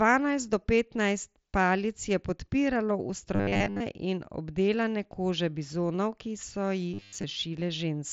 dvanajst do petnajst palic je podpiralo ustrojene in obdelane kože bizonov, ki so jih sešile ženske.